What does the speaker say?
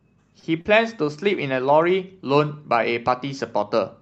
he plans to sleep in a lorry loan by a party supporter